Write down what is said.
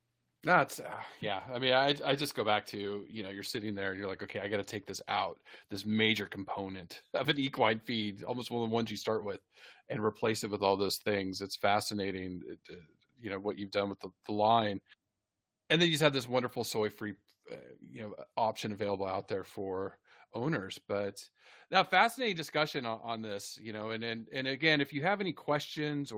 That's uh, yeah. I mean, I I just go back to you know you're sitting there and you're like, okay, I got to take this out, this major component of an equine feed, almost one of the ones you start with, and replace it with all those things. It's fascinating, it, uh, uh, you know, what you've done with the, the line, and then you just have this wonderful soy free, uh, you know, option available out there for owners. But now, fascinating discussion on, on this, you know, and and and again, if you have any questions